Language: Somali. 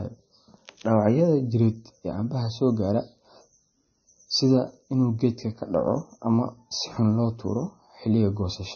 Dhaawacyada jireed ee cambaha soo gaara, sida inuu geedka ka dhaco ama si xun loo tuuro xilliga goosashada,